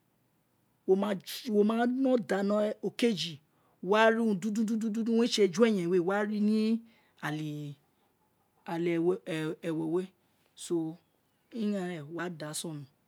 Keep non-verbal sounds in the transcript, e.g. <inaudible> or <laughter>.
mo ma mo da ni okeeji wo wa ri urun dundun orun re se eju eyen ni ale <hesitation> ewo we so ira ren wo wa da a sono